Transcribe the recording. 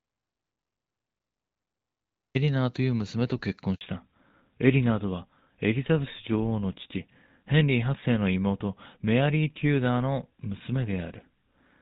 娘エリナーという娘と結婚したエリナーとはエリザベス女王の父ヘンリー8世の妹メアリー・テューダーの娘である